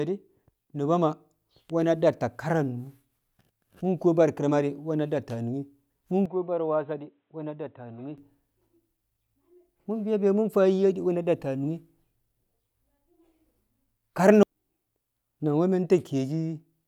di̱ nu̱ba Maa nwe̱na datta kar a nunge. Mu kuwo bar Kirma nwe̱na datta nunge, mu̱ bar Wassa di nwe̱na datta nunge, mu̱ bi̱ƴo̱ mu̱ faa Yeya di̱ nwe̱na datta nunge, kar nu̱bu̱ ko̱ mi̱ ta kiye shi̱